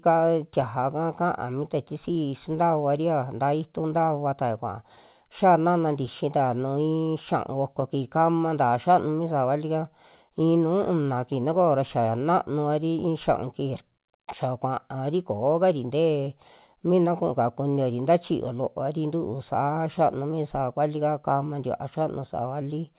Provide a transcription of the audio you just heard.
tika tiaja'ka, ka'a mi ta tii si'i suntavari ya nta'a ituu ntavata kua'a xia naana tixi taa nu i'in xia'un, oko kiji kaama ntaa xianuu mi sa'a vali'ka i'i nuu una kiji na koora xia na'anu vari i'i xia'un kiji ya kuavari, koov]kari ntee mina kuu kao kuniori nta chiyoo loo vari ntuu saa xianu mii sa'a kuali'ka kama tikuaa xanu sa'a vali,